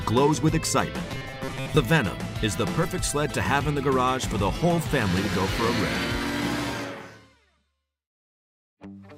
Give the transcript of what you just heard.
glows with excitement. The Venom is the perfect sled to have in the garage for the whole family to go for a ride.